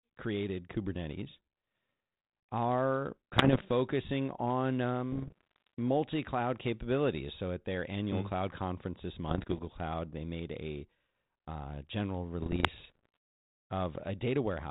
created Kubernetes, are kind of focusing on um, multi cloud capabilities. So at their annual mm-hmm. cloud conference this month, Google Cloud, they made a uh, general release of a data warehousing